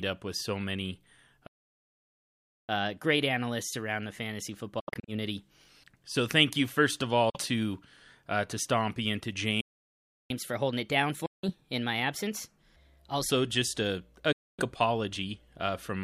up with so many uh, great analysts around the fantasy football community. So thank you, first of all, to uh, to Stompy and to James for holding it down for me in my absence. Also, just a, a apology uh, from